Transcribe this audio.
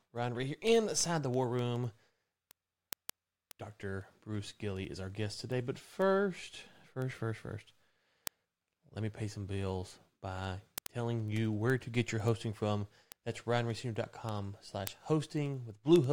Ryan right here inside the war room. Dr. Bruce Gilley is our guest today. But first, first, first, first, let me pay some bills by telling you where to get your hosting from. That's ryanracino.com slash hosting with Bluehost.